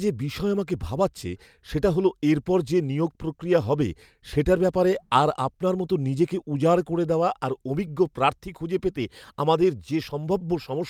যে বিষয় আমাকে ভাবাচ্ছে সেটা হল এরপর যে নিয়োগ প্রক্রিয়া হবে সেটার ব্যাপারে আর আপনার মতো নিজেকে উজাড় করে দেওয়া আর অভিজ্ঞ প্রার্থী খুঁজে পেতে আমাদের যে সম্ভাব্য